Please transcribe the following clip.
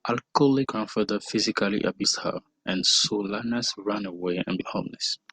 alcoholic grandfather physically abused her and Solanas ran away and homeless.